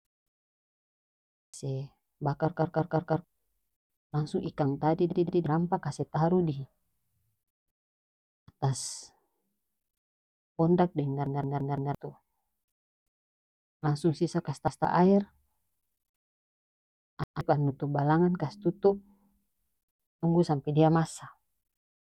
kase bakar komfor langsung ikang tadi deng dia pe rampah kase taruh di atas pondak deng garamakusu itu langsung sisa kase tambah aer ambe panutup balangan kas tutup tunggu sampe dia masa